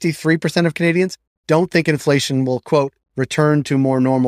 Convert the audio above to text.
63% of Canadians don't think inflation will, quote, return to more normal